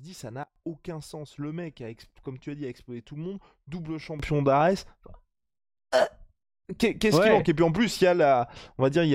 dit ça n'a aucun sens. Le mec, a comme tu as dit, a explosé tout le monde, double champion d'Ares. Euh, qu'est-ce manque Et puis en plus, il y a la, on va dire, il y